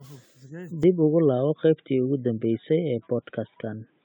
dib ugu laabo qaybtii ugu danbaysay ee podcast-kan